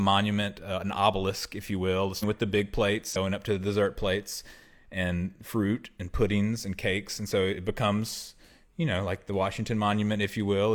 monument, uh, an obelisk, if you will, with the big plates going up to the dessert plates and fruit and puddings and cakes. And so it becomes, you know, like the Washington Monument, if you will.